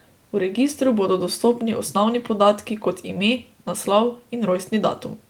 V registru bodo dostopni osnovni podatki kot ime, naslov in rojstni datum.